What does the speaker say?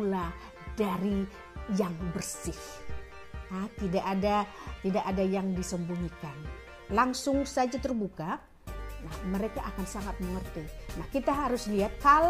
dari yang bersih. Nah, tidak ada tidak ada yang disembunyikan. Langsung saja terbuka. Nah, mereka akan sangat mengerti. Nah, kita harus lihat kalau